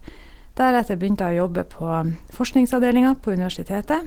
Deretter begynte jeg å jobbe på forskningsavdelinga på universitetet.